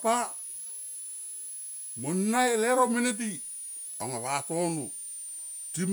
mon na e leuro mene di anga vatono ti